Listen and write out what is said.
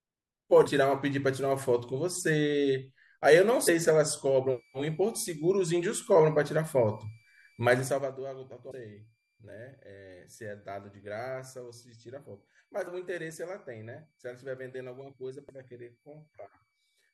Pode tirar uma, pedir para tirar uma foto com você. Aí eu não sei se elas cobram. Em Porto Seguro, os índios cobram para tirar foto. Mas em Salvador, agu- atualmente, sei, né? É, se é dado de graça ou se tira foto. Mas algum interesse ela tem, né? Se ela estiver vendendo alguma coisa, vai querer comprar.